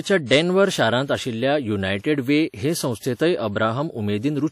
Denver शारांत आशिल्ल्या United Way हे संस्थेंतय अब्राहम उमेदीन